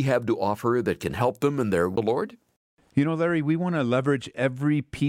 have to offer that can help them in their the Lord? You know, Larry, we want to leverage every piece